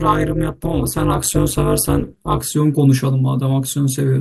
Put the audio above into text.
ayrımı yapmam ama sen aksiyon seversen aksiyon konuşalım madem aksiyon seviyorsun.